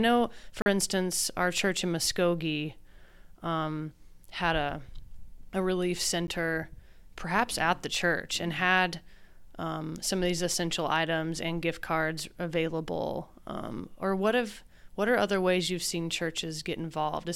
know, for instance, our church in Muskogee um, had a a relief center, perhaps at the church, and had um, some of these essential items and gift cards available. Um, or what have? What are other ways you've seen churches get involved,